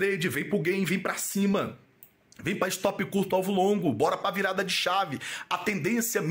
trade, vem pro game, vem para cima. Vem para stop curto, alvo longo, bora para virada de chave. A tendência